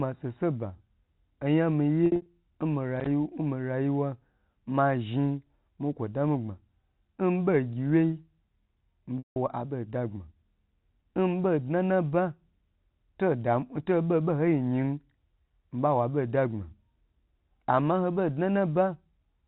aseseba onga miye nmiyuwa mazhni mawo kwo damgbma nɓo gyiwyei mi ɓawo aboda gbma, n ɓodna na bo lo ɓoɓo yi nyi miba wo aɓo dagbma amma n ho ɓo dna nna ba